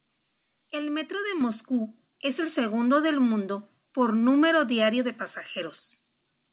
El metro de Moscú es el segundo del mundo por número diario de pasajeros.